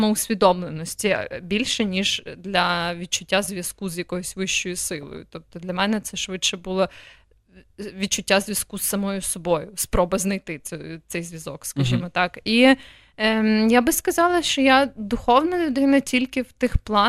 самоусвідомленості е, більше, ніж для відчуття зв'язку з якоюсь вищою силою. Тобто для мене це швидше було е, відчуття зв'язку з самою собою, спроба знайти цю, цей зв'язок, скажімо uh-huh. так. І ем, я би сказала, що я духовна людина тільки в тих планах,